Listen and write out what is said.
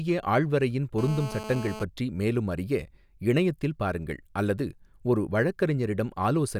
ஆள்வரையின் பொருந்தும் சட்டங்கள் பற்றி மேலும் அறிய, இணையத்தில் பாருங்கள் அல்லது ஒரு வழக்கறிஞரிடம் ஆலோசனை